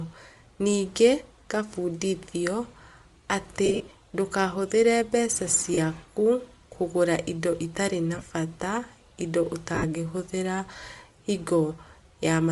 Ningĩ ngabundithio atĩ ndũkahũthĩre mbeca ciaku kũgũra indo itarĩ na bata, indo ũtangĩhũthĩra hingo ya